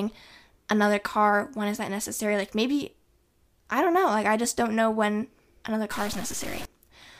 another car, when is that necessary? Like maybe I don't know. Like I just don't know when another car is necessary.